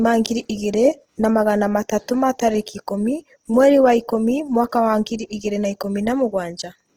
ma ngiri igĩrĩ na magana matatũ ma tarĩki ikũmi, mweri wa ikũmi mwaka wa ngiri igĩrĩ na ikũmi na mũgwanja.